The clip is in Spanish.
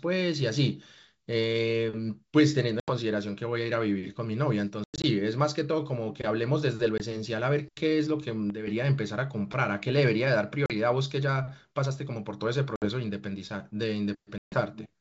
pues y así, Em, pues teniendo consideración que voy a ir a vivir con mi novia, entonces sí, es más que todo como que hablemos desde lo esencial a ver qué es lo que debería empezar a comprar, a qué le debería dar prioridad vos que ya pasaste como por todo ese proceso de independizar, de independizarte.